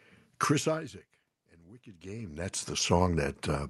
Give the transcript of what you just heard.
Chris Isaak and Wicked Game. That's the song that uh,